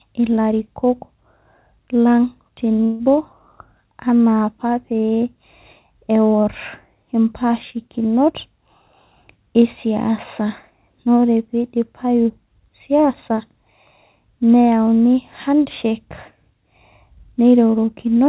ilarikok lang' tenebo anaa opa pee ewor impaashikinot, e siasa. Naa ore pee eidipayu siasa, neyauni handshake, neirorokinoi,